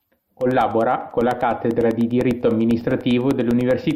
Collabora con la cattedra di diritto amministrativo dell'Università